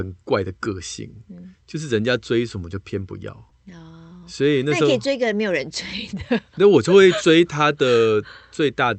很怪的个性，嗯，就是人家追什么就偏不要。所以那时候可以追一个没有人追的，那 我就会追他的最大